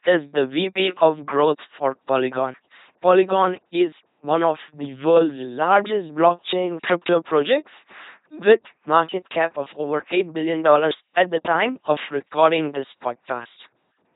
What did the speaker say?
is the VP of Growth for Polygon. Polygon is one of the world's largest blockchain crypto projects with market cap of over 8 billion dollars at the time of recording this podcast.